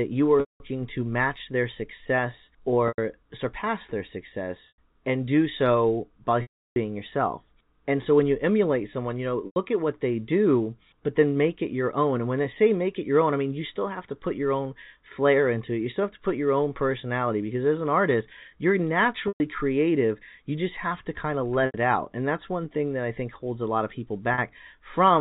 you are looking to match their success or surpass their success and do so by being yourself. And so when you emulate someone, you know, look at what they do, but then make it your own. And when they say make it your own, I mean you still have to put your own flair into it. You still have to put your own personality because as an artist, you're naturally creative. You just have to kind of let it out. And that's one thing that I think holds a lot of people back from